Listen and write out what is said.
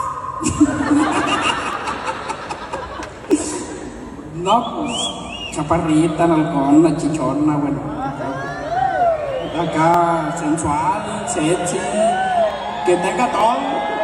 No, pues, chaparrita, la chichona, bueno. Acá, sensual, sexy, que tenga todo.